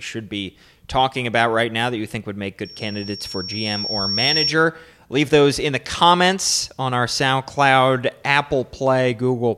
should be talking about right now that you think would make good candidates for GM or manager. Leave those in the comments on our SoundCloud, Apple Play, Google